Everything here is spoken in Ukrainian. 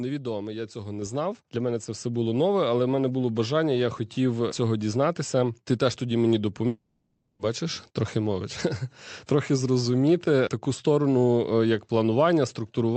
невідоме. Я цього не знав. Для мене це все було нове, але в мене було бажання. Я хотів цього дізнатися. Ти теж тоді мені допоміг. бачиш, трохи мовиш, трохи зрозуміти таку сторону, е, як планування, структурування,